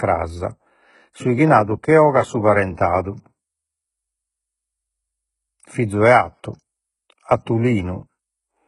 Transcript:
cras, su che ogat su parentadu, fizu de attu, attulinu.